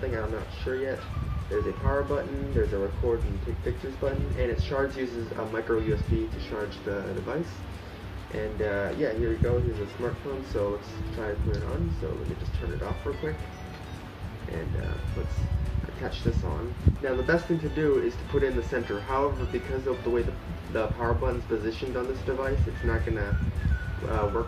I'm not sure yet. There's a power button, there's a record and take pictures button, and it charge uses a micro USB to charge the device. And uh, yeah, here we go, here's a smartphone, so let's try to put it on. So let me just turn it off real quick. And uh, let's catch this on. Now the best thing to do is to put in the center, however because of the way the, the power button's positioned on this device, it's not going to uh, work